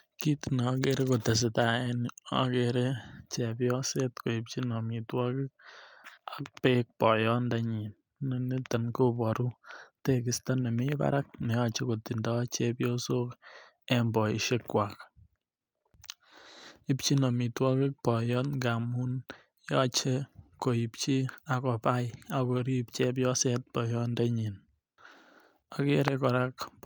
Kit nokere kotesetai en yu, okere chebyoset koibchin omitwokik ak beek boyondenyin, ononiton koboruu tekisto nemii barak neyoche kotindo chebyosok en boishekwak. Ibichin omitwokik boyot ngamun yoche koibchi ak kobai ak korib chebyoset boyondenyin, ogere koraa